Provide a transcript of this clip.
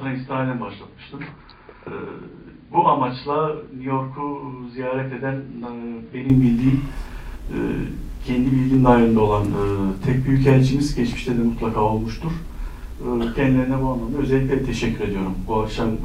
istinaden başlatmıştım bu amaçla New York'u ziyaret eden e, benim bildiğim e, kendi bilgim dahilinde olan e, tek büyük elçimiz geçmişte de mutlaka olmuştur. Kendilerine bu anlamda özellikle teşekkür ediyorum. Bu akşam